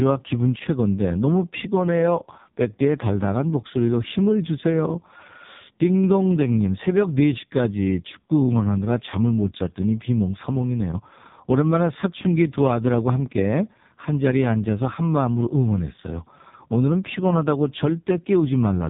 좋아 기분 최곤데 너무 피곤해요. 백디의 달달한 목소리로 힘을 주세요. 띵동댕님, 새벽 4시까지 축구 응원하느라 잠을 못 잤더니 비몽사몽이네요. 오랜만에 사춘기 두 아들하고 함께 한 자리에 앉아서 한 마음으로 응원했어요. 오늘은 피곤하다고 절대 깨우지 말라더니